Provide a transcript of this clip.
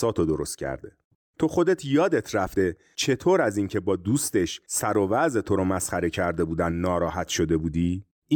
رو درست کرده تو خودت یادت رفته چطور از اینکه با دوستش سر و تو رو مسخره کرده بودن ناراحت شده بودی